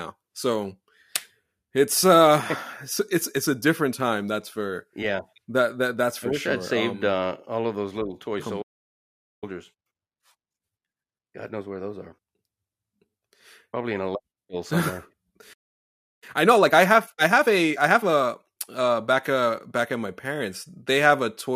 so it's uh it's, it's a different time that's for yeah that that that's for I wish sure i'd saved um, uh all of those little toy soldiers god knows where those are probably in a little somewhere i know like i have i have a i have a uh, back uh back at my parents they have a toy